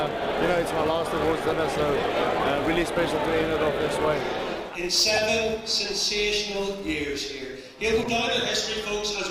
you know, it's my last awards dinner, so uh, really special to end it off this way. In seven sensational years here. He'll go down in history, folks, as